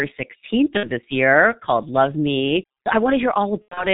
16th this year called Love Me. I want to hear all about it,